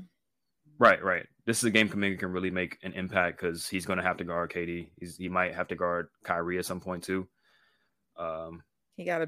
Right, right. This is a game Kuminga can really make an impact because he's going to have to guard KD. He's, he might have to guard Kyrie at some point too. Um, he got to